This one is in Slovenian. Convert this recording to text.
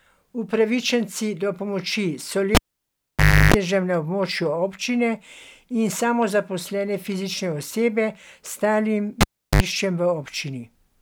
Upravičenci do pomoči so le sedežem na območju občine in samozaposlene fizične osebe s stalnim bivališčem v občini.